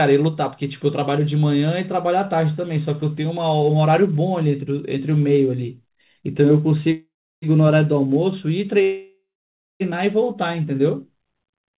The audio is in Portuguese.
cara? E lutar, porque tipo, eu trabalho de manhã e trabalho à tarde também, só que eu tenho uma- um horário bom ali entre, o- entre o meio ali. Então eu consigo, no horário do almoço, ir treinar e voltar, entendeu?